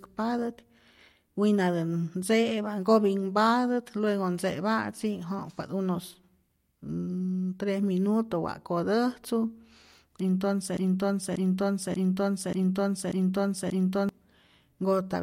ntzäkpatät winatän ntze'pa, nkopinhpatät, luego ntze'pa'tzi' jo'kpa't unos tres minuto wa' kotäjtzu, entonce nkojtapya't